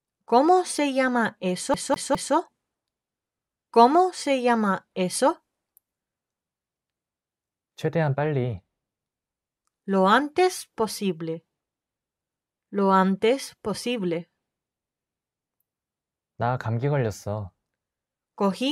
¿Cómo se llama eso? ¿Cómo se llama eso? 최대한 빨리 lo antes posible. Lo antes posible. 나 감기 걸렸어. Cogí